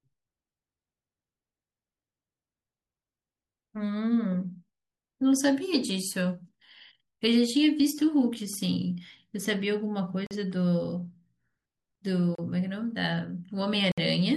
hum. Não sabia disso. Eu já tinha visto o Hulk, sim. Eu sabia alguma coisa do. Do. Como é que é o nome? Da, do Homem-Aranha.